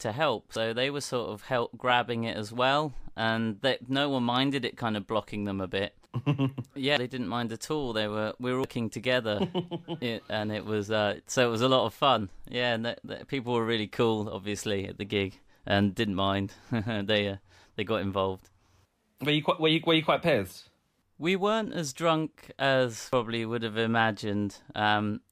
to help. So they were sort of help grabbing it as well, and they, no one minded it kind of blocking them a bit. yeah, they didn't mind at all. They were we were working together, it, and it was uh, so it was a lot of fun. Yeah, and that people were really cool, obviously at the gig, and didn't mind. they uh, they got involved. Were you quite, were you were you quite pissed? We weren't as drunk as probably would have imagined. Um,